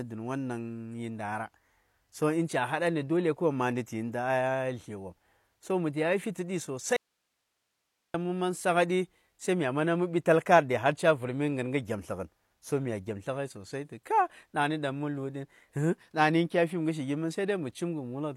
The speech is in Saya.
dən won ɗan yi nda:ra: so in kya hada ni dole ma:nɗi tə yi nda a zle wopm.so mə ta ya: fi ci:yi sosai. daŋ mə ma:n saghatɗi, sai mya manda mə ɓital ka:r ɗi har ca: vər mi gəngh gyomdləgən, so mya gyomslə ghai sosai tu ka, ɗangni ɗaŋ mə lu:ɗi dangi kya fim ngərshi gin mən, sai dai mə wulgh